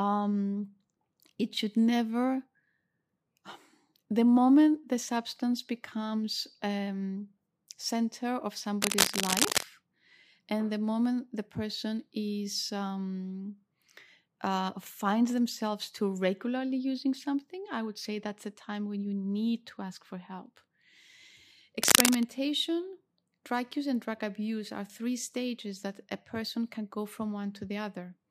um, it should never. The moment the substance becomes um, center of somebody's life, and the moment the person is um, uh, find themselves too regularly using something, I would say that's a time when you need to ask for help. Experimentation, drug use, and drug abuse are three stages that a person can go from one to the other.